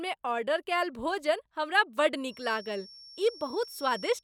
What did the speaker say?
Order कयल भोजन हमरा बड़ नीक लागल। ई बहुत स्वादिष्ट